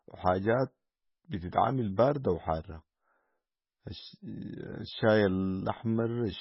وحاجات بتتعمل بارده وحاره الشاي الاحمر،